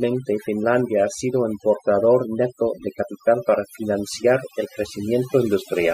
Finlandia ha sido un importador neto de capital para financiar el crecimiento industrial.